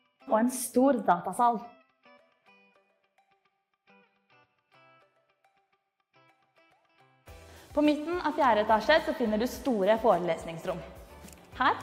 og en stor datasal. På midten av fjerde etasje finner du store forelesningsrom her